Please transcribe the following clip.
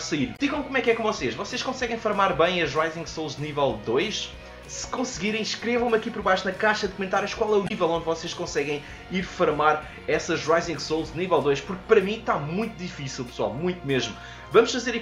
sair. Digam como é que é com vocês. Vocês conseguem farmar bem as Rising Souls nível 2? Se conseguirem, escrevam-me aqui por baixo na caixa de comentários qual é o nível onde vocês conseguem ir farmar essas Rising Souls nível 2, porque para mim está muito difícil, pessoal, muito mesmo. Vamos fazer